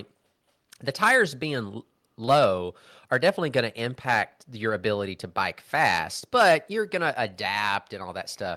the tires being low are definitely going to impact your ability to bike fast, but you're going to adapt and all that stuff